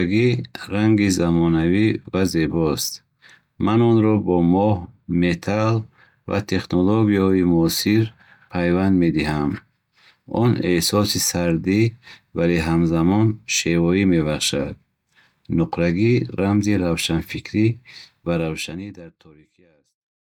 ранги замонавӣ ва зебост. Ман онро бо моҳ, металл ва технологияҳои муосир пайванд медиҳам. Он эҳсоси сардӣ, вале ҳамзамон шевоӣ мебахшад. Нуқрагӣ рамзи равшанфикрӣ ва равшанӣ дар торикӣ аст.